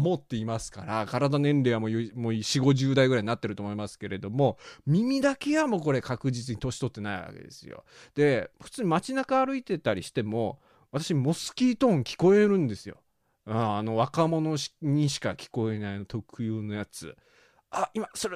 保っていますから、体年齢はもうもう4、50代ぐらいになってると思いますけれども、耳だけはもうこれ確実に年取ってないわけですよ。で、普通に街中歩いてたりしても、私モスキート音聞こえるんですよ。あの若者にしか聞こえないの特有のやつ。あ今する